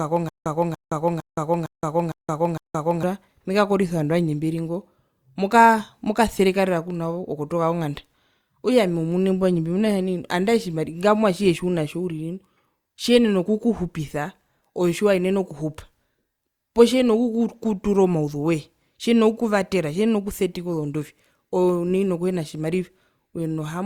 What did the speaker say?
katutura mekakorisa ovandu vandje mberi ngo mokaa mokaserekarera kunavo okotoka konganda okutja ami oumune imbo wanjde mbimuna kutja nai andae otjimariva ngamwa atjihe tjiunatjo uriri tjiyenena okukuhupisa ove tjiwaenene okuhupa poo tjiyenena oku okutura omauzeu woye tjiyenena okukuvatera tjiyenena okusetika ozondovi ove nai nokuhena otjimariva uyenena ohaama